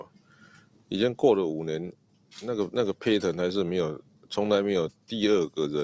已经过了五年，那个那个 pattern 还是没有，从来没有第二个